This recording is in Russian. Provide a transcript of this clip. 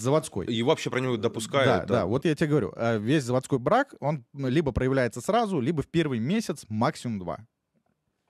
Заводской. И вообще про него допускают. Да, да, да, вот я тебе говорю, э, весь заводской брак, он либо проявляется сразу, либо в первый месяц, максимум два